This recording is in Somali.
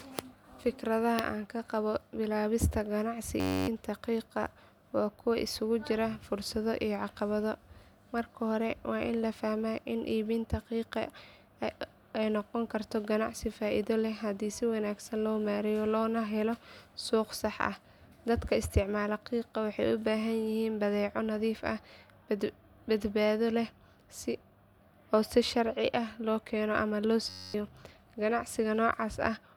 Fikradaha aan ka qabo bilaabista ganacsi iibinta qiiqa waa kuwo isugu jira fursado iyo caqabado. Marka hore waa in la fahmaa in iibinta qiiqa ay noqon karto ganacsi faa’iido leh haddii si wanaagsan loo maareeyo loona helo suuq sax ah. Dadka isticmaala qiiqa waxay u baahan yihiin badeeco nadiif ah, badbaado leh oo si sharci ah loo keeno ama loo sameeyo. Ganacsiga noocaas ah